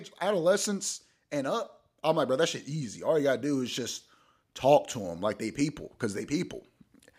adolescence, and up, I'm like, bro, that shit easy. All you gotta do is just talk to them like they people, cause they people.